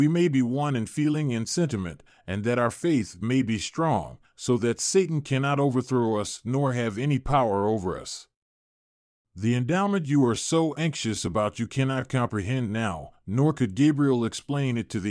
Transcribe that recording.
may be one in feeling and sentiment, and that our faith may be strong, so that Satan cannot overthrow us nor have any power over us. The endowment you are so anxious about you cannot comprehend now, nor could Gabriel explain it to the